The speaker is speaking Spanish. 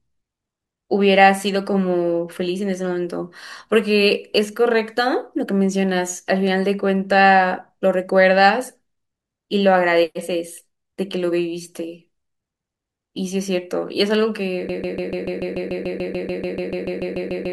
hubiera sido como feliz en ese momento. Porque es correcto lo que mencionas. Al final de cuentas, lo recuerdas y lo agradeces de que lo viviste. Y sí es cierto. Y es algo que